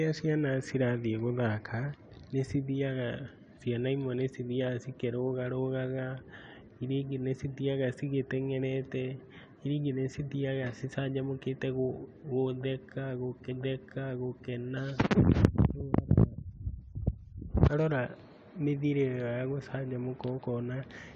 ciana cirathiĩ gũthaka nĩ cithiaga, ciana imwe ĩgathiĩ ikĩrũgarũgarũgaga ĩrĩa ĩngĩ nĩ cithiaga cigĩteng'erete irĩa ĩngĩ nĩ cithiaga cicanjamũkĩte gũtheka gũkena wa rora mĩthire ĩyo ya gũcanjamũka ũkona